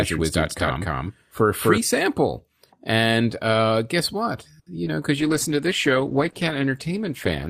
tiny-wizards.com for a free sample. And uh, guess what? You know, because you listen to this show, White Cat Entertainment fans